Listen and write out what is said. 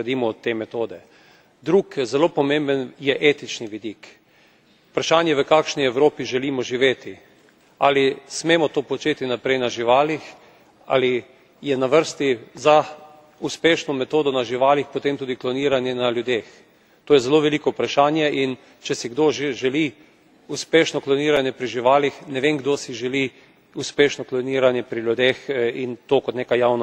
ogradimo od te metode drug zelo pomemben je etični vidik vprašanje v kakšni evropi želimo živeti ali smemo to početi naprej na živalih ali je na vrsti za uspešno metodo na živalih potem tudi kloniranje na ljudeh to je zelo veliko vprašanje in če si kdo že želi uspešno kloniranje pri živalih ne vem kdo si želi uspešno kloniranje pri ljudeh eh, in to kot neka javna